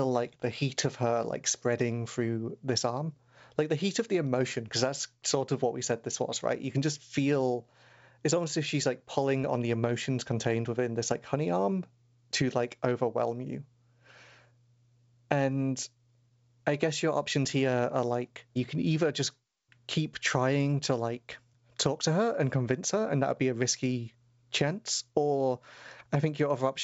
like the heat of her like spreading through this arm, like the heat of the emotion, because that's sort of what we said this was, right? You can just feel. It's almost as if she's like pulling on the emotions contained within this like honey arm to like overwhelm you. And I guess your options here are like you can either just keep trying to like talk to her and convince her, and that would be a risky chance, or I think your other